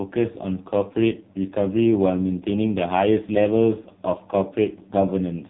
focus on corporate recovery while maintaining the highest levels of corporate governance